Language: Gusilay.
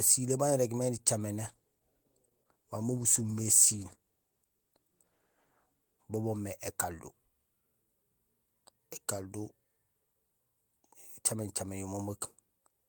Basilé baan irégmé nicaméné baan bo busum mé ésiil, bo boomé ékaldu; ékaldu in nicaméén caméén yo memeek